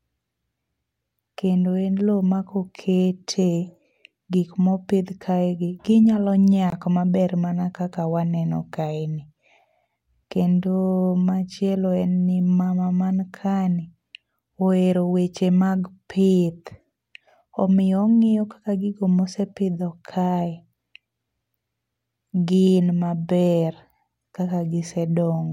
kendo en loo makokete gik mopidh kaegi ginyalo nyak maber mana kaka waneno kaeni. Kendo machielo en ni mama man kaeni ohero weche mag pith omiyo ong'iyo kaka gigo mosepidho kae gin maber kaka gisebedo